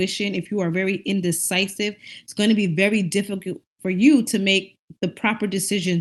if you are very indecisive, it's going to be very difficult for you to make the proper decisions